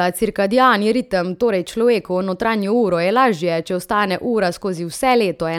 cirkadiani ritem, torej človekovo notranjo uro, je lažje, če ostane ura skozi vse leto